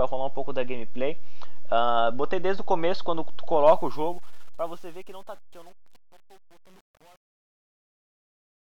vai rolar um pouco da gameplay. Uh, botei desde o começo quando tu coloca o jogo, para você ver que, não tá, que eu não, não tô botando corte no vídeo, cara. Nessa hora